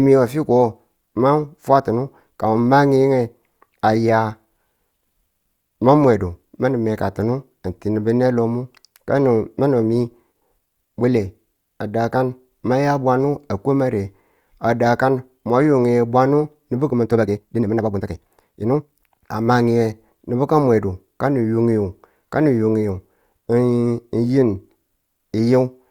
we fiko ma si kemi we fiko ma fwa tuni ka ng ma ng yin nge a ya ma mwe du ma mekatunu ng ti nubu nelomu manu mi bwale a dakan ma ya bwanu a kwamare a dakan mwa yung yi bwane nubu ki̱ ma twabake dine mi̱n nabu buntuke yinu a ma yinge nubu ka mwe du kani̱n yungyu yi yu